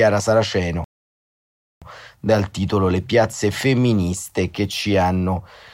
Chiara Saraceno dal titolo titolo Le piazze femministe che ci hanno